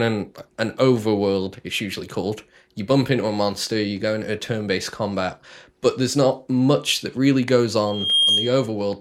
an, an overworld, it's usually called. You bump into a monster, you go into a turn based combat, but there's not much that really goes on on the overworld.